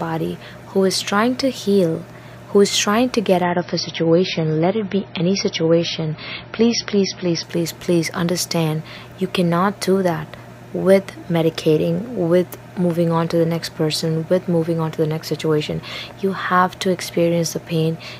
somebody who is trying to heal who is trying to get out of a situation let it be any situation please please please please please understand you cannot do that with medicating with moving on to the next person with moving on to the next situation you have to experience the pain